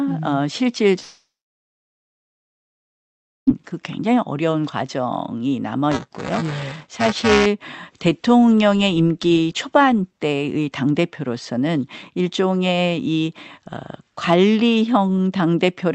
음. 어, 실질적인 그 굉장히 어려운 과정이 남아 있고요. 예. 사실 대통령의 임기 초반 때의 당 대표로서는 일종의 이 어, 관리형 당 대표라고